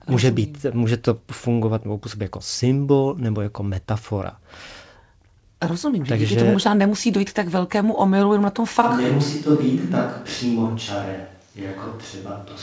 může, být, může to fungovat nebo působit jako symbol nebo jako metafora. Rozumím, Takže že to možná nemusí dojít k tak velkému omylu jenom na tom faktu. Nemusí to být hmm. tak přímo čaré, jako třeba to slovo.